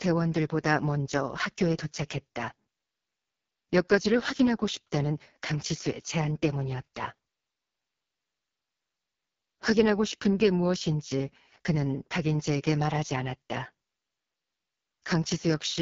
대원들보다 먼저 학교에 도착했다. 몇 가지를 확인하고 싶다는 강치수의 제안 때문이었다. 확인하고 싶은 게 무엇인지 그는 박인재에게 말하지 않았다. 강치수 역시